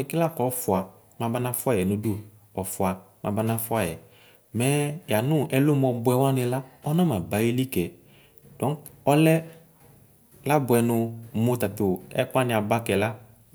kela kʋ ʋfʋa mabana fʋayɛ nʋ odʋ ufua mabana fʋayɛ mɛ yanʋ ɛlʋmɔ bʋɛ wani la ɔnama ba ayili kɛ dɔk ɔlɛ labʋɛ nʋ mʋ tatʋ ɛkʋ wani aba kɛ la